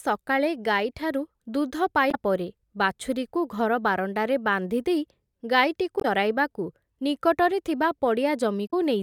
ସକାଳେ ଗାଈ ଠାରୁ ଦୁଧ ପାଇଲା ପରେ ବାଛୁରୀକୁ ଘର ବାରଣ୍ଡାରେ ବାନ୍ଧିଦେଇ ଗାଈଟିକୁ ଚରାଇବାକୁ ନିକଟରେ ଥିବା ପଡ଼ିଆ ଜମିକୁ